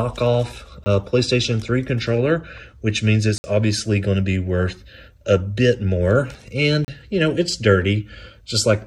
knockoff uh, PlayStation 3 controller, which means it's obviously going to be worth a bit more. And, you know, it's dirty, just like